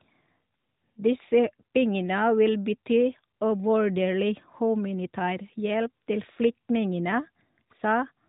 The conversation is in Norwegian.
Disse pengene vil bety uvurderlig humanitær hjelp til flyktningene, sa